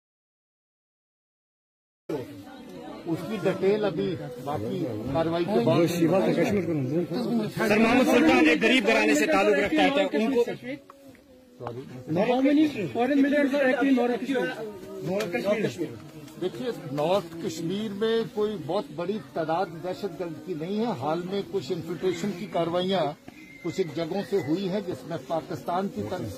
اس کی ڈیٹیل ابھی باقی کاروائی کے بعد غریب گھرانے سے تعلق رکھتا ہے سوری دیکھیے نارتھ کشمیر میں کوئی بہت بڑی تعداد دہشت گرد کی نہیں ہے حال میں کچھ انفلٹریشن کی کاروائیاں کچھ ایک جگہوں سے ہوئی ہیں جس میں پاکستان کی طرف